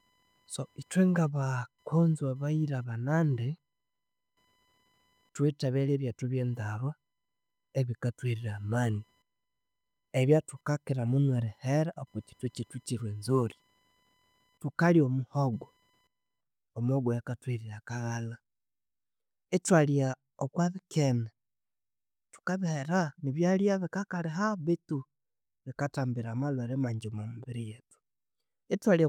So ithwe ngabakonzo bayira abanande thuwithe ebyalya bethu ebyonzarwa ebikathuhereraya amani ebyathukakira munu erihera okokyithwa kyethu kyerwenzori thukalya omuhongo, omuhongo oyo akathuhereraya akaghalha, ethwalya oko bikene thukabihera nibyalya bikakalhiha bethu bikathambira ambanza magyi omwa mibiri yethu yithwalya